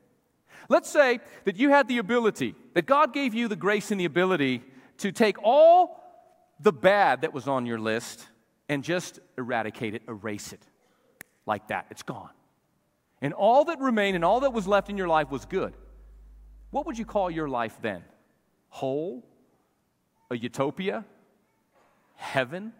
Let's say that you had the ability, that God gave you the grace and the ability to take all the bad that was on your list and just eradicate it, erase it like that. It's gone. And all that remained and all that was left in your life was good. What would you call your life then? Whole? A utopia? Heaven?